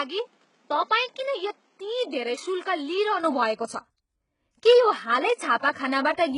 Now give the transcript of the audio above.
लागि तपाईँ किन यति धेरै शुल्क लिइरहनुभएको छ? के यो हालै छापाखानाबाट